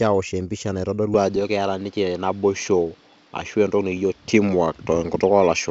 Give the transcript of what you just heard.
awosh empisha naitodolu ajo keeta ninche naboisho, ashu entoki nikijo team work ,tenkutuk olashumpa.